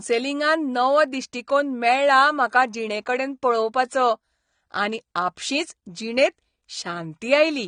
कावन्सिलिंगान नवो दिश्टिकोण मेळ्ळो म्हाका जिणेकडेन पळोवपाचो, आनी आपशींच जिणेंत शांती आयली.